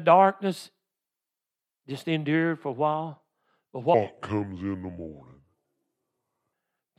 darkness just endured for a while, but what comes in the morning?